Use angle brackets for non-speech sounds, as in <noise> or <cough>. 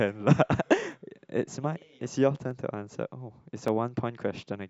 can lah <laughs> it's my oh is your turn to ask oh is one time question